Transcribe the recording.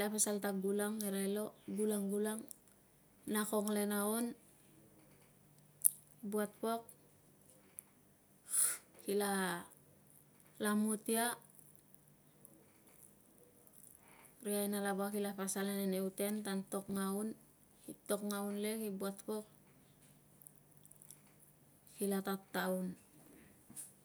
pasal ta gulang ngere lo gulang gulang gulang kiam la kong le na on ki buat pok kila laniut ia ri aina lava kila pasal ane nei u ten tan tok ngaun tok ngaun lei ki buat pok kila tataun